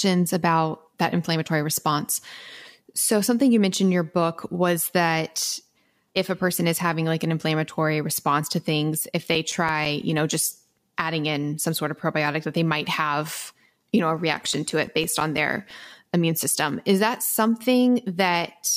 questions about that inflammatory response. So, something you mentioned in your book was that if a person is having like an inflammatory response to things, if they try, you know, just adding in some sort of probiotic that they might have, you know, a reaction to it based on their immune system. Is that something that